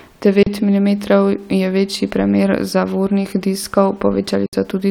Devet milimetrov je večji premer zavornih diskov, povečali so tudi